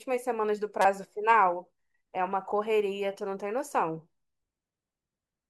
últimas semanas do prazo final, é uma correria, tu não tem noção.